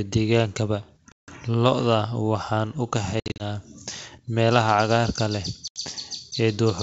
deegaankaba. Lo’da waxaan u kaxeynaa meelaha cagaarka leh ee